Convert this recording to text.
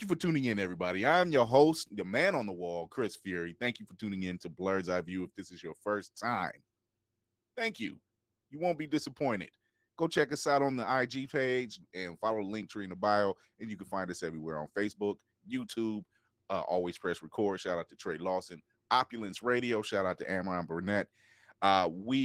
you for tuning in, everybody. I'm your host, your man on the wall, Chris Fury. Thank you for tuning in to Blerd's Eye View. If this is your first time, thank you. You won't be disappointed. Go check us out on the IG page and follow the link tree in the bio. And you can find us everywhere on Facebook, YouTube, uh, Always Press Record. Shout out to Trey Lawson, Opulence Radio. Shout out to Amron Burnett. Uh, we